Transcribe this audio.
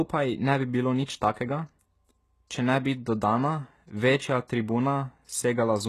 skupaj ne bi bilo nič takega, če ne bi dodana, večja tribuna segala